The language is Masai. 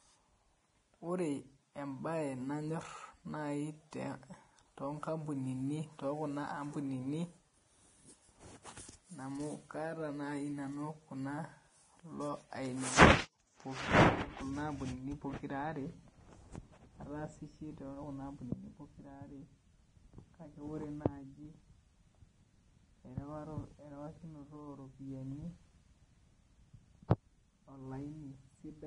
Ore ebaye nanyor nayii toonkampunini too kuna ampunini amu kaata nayii nanu kulo ainini oo Kuna kampunini pokira aare ataasishe sii tookuna ampunini pokira aare najo oree nayii eriwakinoto oo ropiyiani olayini nayii